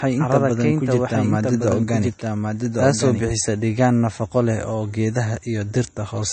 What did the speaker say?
Carrada kaynta waxay inta badan ku jirtaa maadada organic, taasoo bixisa deegaan nafaqo leh oo geedaha iyo dhirta hoose.